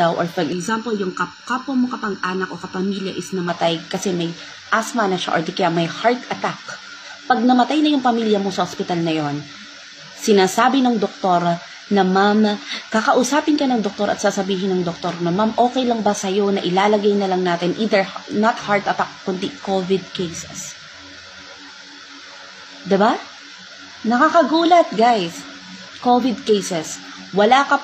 daw or for example yung kap kapo mo kapang anak o kapamilya is namatay kasi may asthma na siya or di kaya may heart attack. Pag namatay na yung pamilya mo sa ospital na yon, sinasabi ng doktor na ma'am, kakausapin ka ng doktor at sasabihin ng doktor na ma'am, okay lang ba sa'yo na ilalagay na lang natin either not heart attack kundi COVID cases Diba? Nakakagulat, guys. COVID cases. Wala ka